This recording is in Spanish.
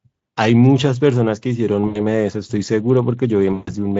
Hay muchas personas que hicieron meme de eso, estoy seguro porque yo vi más de un